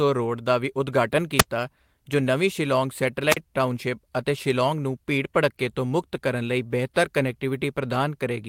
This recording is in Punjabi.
ਰੋਡ ਦਾ ਵੀ ਉਦਘਾਟਨ ਕੀਤਾ, ਜੋ ਨਵੀਂ ਸ਼ਿਲੌਂਗ ਸੈਟੇਲਾਈਟ ਟਾਊਨਸ਼ਿਪ ਅਤੇ ਸ਼ਿਲੌਂਗ ਨੂੰ ਭੀੜ ਭੜੱਕੇ ਤੋਂ ਮੁਕਤ ਕਰਨ ਲਈ ਬਿਹਤਰ ਕਨੈਕਟੀਵਿਟੀ ਪ੍ਰਦਾਨ ਕਰੇਗੀ।